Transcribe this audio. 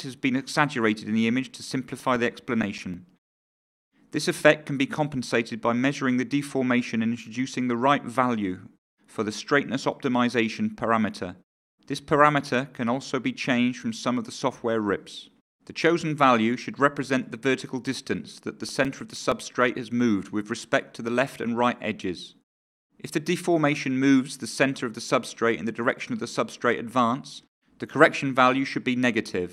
has been exaggerated in the image to simplify the explanation. This effect can be compensated by measuring the deformation and introducing the right value for the straightness optimization parameter. This parameter can also be changed from some of the software RIPs. The chosen value should represent the vertical distance that the center of the substrate has moved with respect to the left and right edges. If the deformation moves the center of the substrate in the direction of the substrate advance, the correction value should be negative.